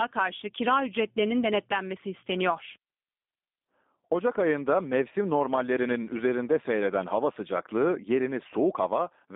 karşı kira ücretlerinin denetlenmesi isteniyor. Ocak ayında mevsim normallerinin üzerinde seyreden hava sıcaklığı yerini soğuk hava